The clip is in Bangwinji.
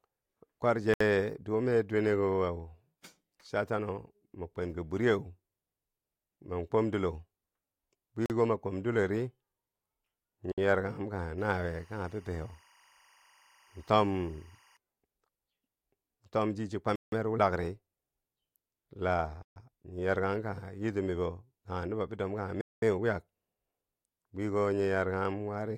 kwarche dume dwene ko weu cha tano mi kwenki bwiriyeu man kwom dilo, bwiko ma kwom dilori nyo yarkanghum kanghe nawiyeu kanghe bibeiyo in tom m tom chi, chi kwamer wulak ri la nyo yarkanghi kanghe yitub mibo, kanghe nubo bidom, kanghe nubo bidom kanghe moweu wiyak bwiko nyo yarkanghum wari